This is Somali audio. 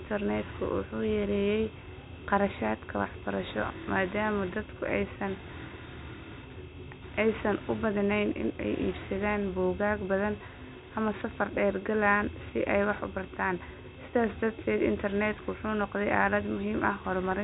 internetku wuxuu yareeyay kharashaadka waxbarasho maadaama dadku aysan u baahnayn in ay iibsadaan buugaag badan ama safar dheer galaan si ay wax u bartaan. Sidaas darteed, internetku wuxuu noqday aalad muhiim u ah horumarinta